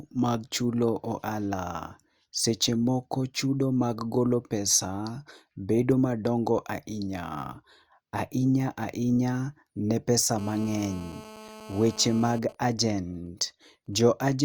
mag chulo ohala. Seche moko chudo mag golo pesa bedo madongo ahinya. Ahinya ahinya ne pesa mang'eny. Weche mag agent. Jo